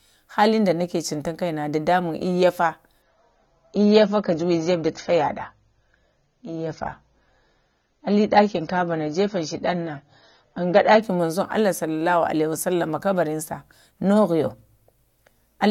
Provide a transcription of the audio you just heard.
halinda nakə cuŋtan kaina dadamaŋm iyafafa, iyafa ka juwo jedəe da tamufakaɗa ayafa əeli ɗakin ka abbah na kam jefan shedan na, ənga ɗakinŋm manzun allah sallalaha alaihi waslama kaba rinsa nohoyo allah